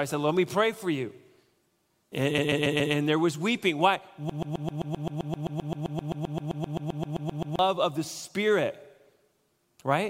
I said, let me pray for you. And, and there was weeping. Why? love of the Spirit, right?